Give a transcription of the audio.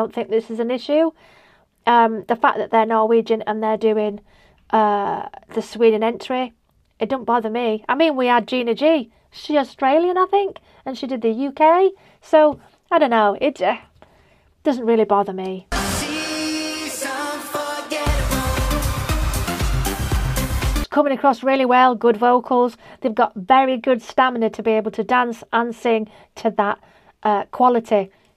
don't think this is an issue. Um, the fact that they're Norwegian and they're doing uh, the Sweden entry, it don't bother me. I mean, we had Gina G. She's Australian, I think, and she did the UK. So I don't know. It uh, doesn't really bother me. coming across really well, good vocals. They've got very good stamina to be able to dance and sing to that uh, quality.